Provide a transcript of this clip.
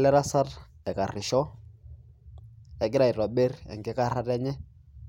ele tasat aikarisho egira aitobir enkikarata enye